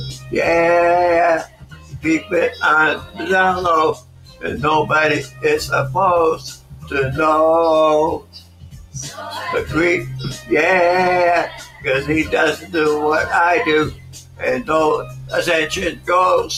yeah, keep it on the down low, and nobody is supposed to know. I creep, yeah, cause he doesn't do what I do, and no attention goes